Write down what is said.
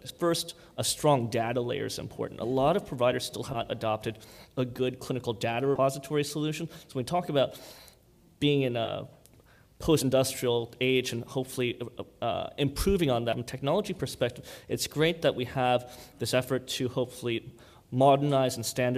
first, a strong data layer is important. A lot of providers still have not adopted a good clinical data repository solution. So when we talk about being in a post-industrial age and hopefully uh, uh, improving on that from a technology perspective, it's great that we have this effort to hopefully modernize and standardize